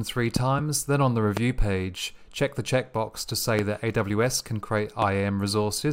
three times, then on the Review page, check the checkbox to say that AWS can create IAM resources